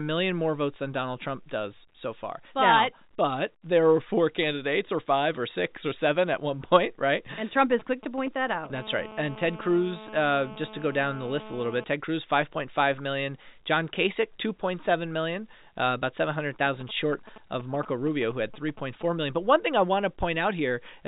million more votes than Donald Trump does so far. But now, but there were four candidates or five or six or seven at one point, right? And Trump is quick to point that out. That's right. And Ted Cruz, uh, just to go down the list a little bit, Ted Cruz, 5.5 million. John Kasich, 2.7 million, uh, about 700,000 short of Marco Rubio, who had 3.4 million. But one thing I want to point out here